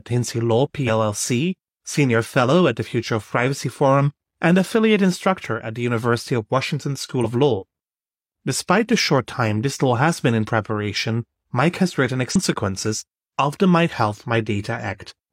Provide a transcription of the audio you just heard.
Hintze Law PLLC, senior fellow at the Future of Privacy Forum, and affiliate instructor at the University of Washington School of Law. Despite the short time this law has been in preparation, Mike has written extensively about the consequences of the My Health My Data Act